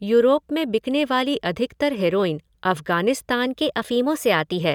Europe में बिकने वाली अधिकतर हेरोइन अफ़गानिस्तान के अफ़ीमों से आती है।